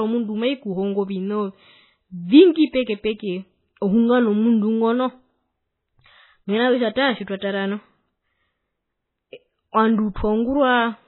yomundu maikuhongo ovina oviingii peke peke ohunga nomundu ngo noho mena rokutja taa tjitwatara nu ovandu twaungurwa